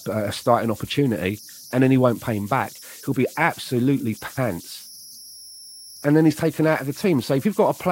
a, a starting opportunity, and then he won't pay him back. He'll be absolutely pants and then he's taken out of the team. So if you've got a player